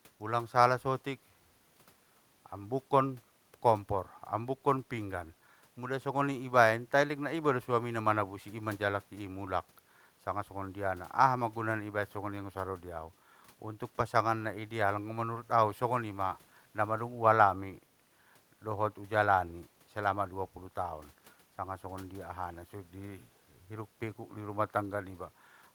Ulang sala sotik, ambukkon kompor, ambukkon pinggan, mulasongoni ibaen, tai lengna iba do suamina manabusi i manjaliki i mulak sanga songondiana, ahama gunana ibaen songoni anggo saro diau. Anggo pasangan na ideal anggo manurut au songonima, namadung ualami, dohot ujalani, selama duapulu taon, sanga songondia ahana sondi, hiruk pikuk nirumah tangga niba,